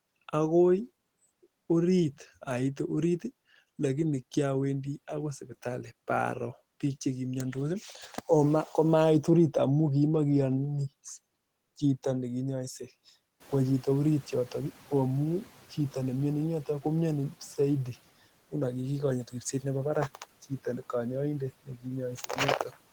agoi orit ait orit lagini kiowendi agoi sipitali ipoger biik chekimiondos komait orit amun kimogiyi chito nekinyoise kwo chito orit yotok ii ko amun chito nemioni en yoton komiomi soidi ngunon kikikochin ripset nemi barak chito, konyoindet nekinyoise en yoton.